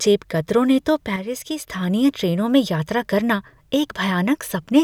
जेबकतरों ने तो पेरिस की स्थानीय ट्रेनों में यात्रा करना एक भयानक सपने